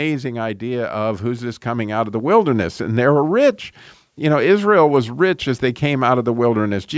amazing idea of who's this coming out of the wilderness? And they were rich. You know, Israel was rich as they came out of the wilderness.